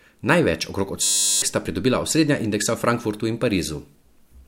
Največ, okrog sta pridobila osrednja indeksa v Frankfurtu in Parizu.